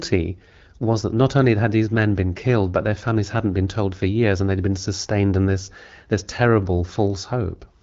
was that not only had these men been killed, but their families hadn't been told for years, and they'd been sustained in this this terrible false hope.